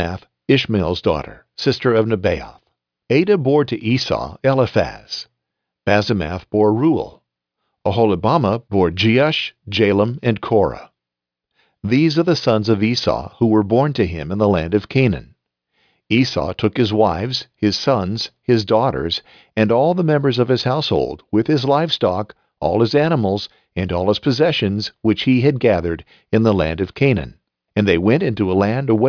Ishmael's daughter, sister of Nebaioth. Adah bore to Esau Eliphaz. Basemath bore Ruel. Aholibama bore Jeush, Jalem, and Korah. These are the sons of Esau who were born to him in the land of Canaan. Esau took his wives, his sons, his daughters, and all the members of his household, with his livestock, all his animals, and all his possessions which he had gathered in the land of Canaan. And they went into a land away